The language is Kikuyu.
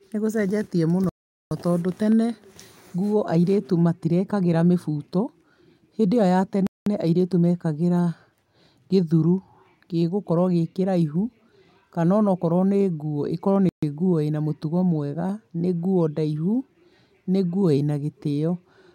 Nĩgũcenjetie mũno tondũ tene nguo airĩtu matirekĩraga mĩbuto. Hĩndĩ ĩo ya tene airĩtu mekagĩra gĩthuru gĩgũkorwo gĩkĩraihu kana okorwo nĩ nguo ĩkorwo nĩ nguo ĩna mũtugo mwega, nĩ nguo ndaihu, nĩ nguo ĩna gĩtĩo.